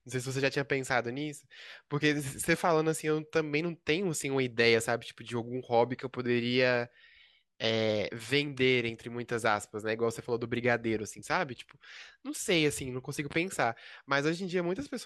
Não sei se você já tinha pensado nisso, porque você falando assim, eu também não tenho assim uma ideia, sabe, tipo de algum hobby que eu poderia é, vender entre muitas aspas, né? Igual você falou do brigadeiro, assim, sabe? Tipo, não sei, assim, não consigo pensar. Mas hoje em dia muitas